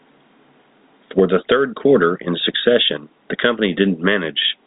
For the third quarter in succession, the company didn't manage